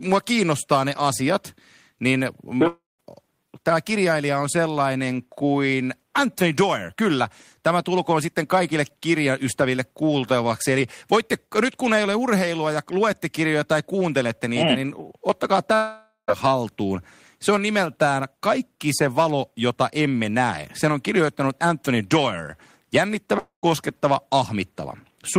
mua kiinnostaa ne asiat. Niin mä, tämä kirjailija on sellainen kuin Anthony Doerr, kyllä. Tämä tulkoon sitten kaikille kirjan ystäville kuultavaksi. Eli voitte, nyt kun ei ole urheilua ja luette kirjoja tai kuuntelette niitä, mm. niin ottakaa tämä haltuun. Se on nimeltään Kaikki se valo, jota emme näe. Sen on kirjoittanut Anthony Doerr. Jännittävä, koskettava, ahmittava.